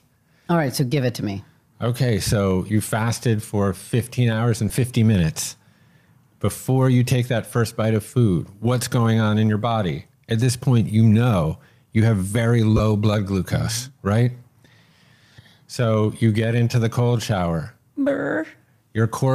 All right, so give it to me. Okay, so you fasted for 15 hours and 50 minutes. Before you take that first bite of food, what's going on in your body? At this point, you know you have very low blood glucose, right? So you get into the cold shower. Brr your core